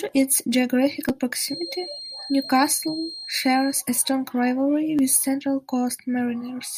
to its geographical proximity, Newcastle shares a strong rivalry with Central Coast Mariners.